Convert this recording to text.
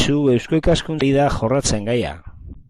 Eusko Ikaskuntzaren ari da jorratzen gaia.